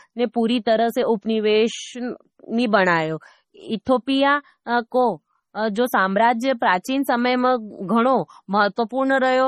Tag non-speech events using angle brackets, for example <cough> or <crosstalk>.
ने पूरी तरह से उपनिवेश <hesitation> नी बनायो। इतोपिया को जो साम्राज्य प्राचीन समय में गणो महतोपूर्ण रहयो,